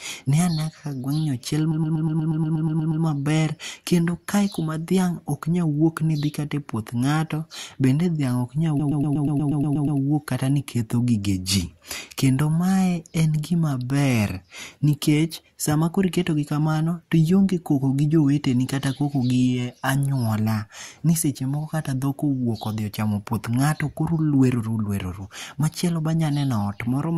Ne anea kaka gweng' ni ochiel maber kendo kae kuma dhiang' ok nyal wuok kata ni dhi e puoth ng'ato. Bende dhiang' ok nyal wuok kata ni ketho gige ji. Kendo mae en gima ber. Nikech sama koro iketo gi kamano to ionge koko gi joweteni kata koko gi anyuola ni seche moko kata dhok owuok odhi ochamo puoth ng'ato koro ulweroru ulweroru. Machielo be anyaneno ot moro